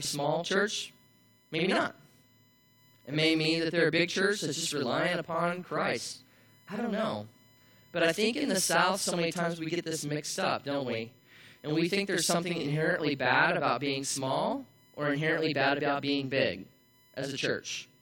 small church, maybe not. It may mean that they're a big church that's just relying upon Christ. I don't know. But I think in the South, so many times we get this mixed up, don't we? And we think there's something inherently bad about being small or inherently bad about being big as a church.